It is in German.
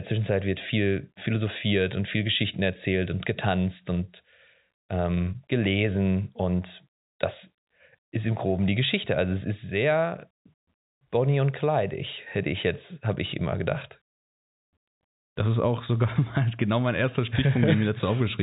Zwischenzeit wird viel philosophiert und viel Geschichten erzählt und getanzt und ähm, gelesen und das ist im Groben die Geschichte. Also es ist sehr Bonnie und Clyde, hätte ich jetzt, habe ich immer gedacht. Das ist auch sogar mal, genau mein erster Stichpunkt, den ich mir dazu aufgeschrieben